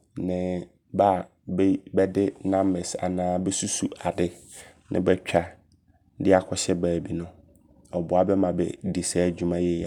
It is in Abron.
ne bɛa bɛde numbers anaa bɛsusu ade ne bɛatwa de akɔhyɛ baabi no. Ɔboa bɛ ma bɛdi saa adwuma yei